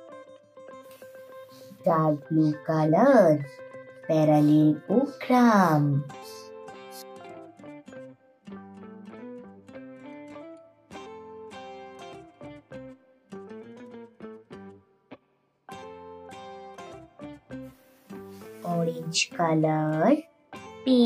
dark blue color parallel u kram. Orange color